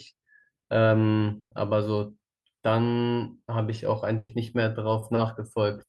Ähm, aber so dann habe ich auch eigentlich nicht mehr darauf nachgefolgt,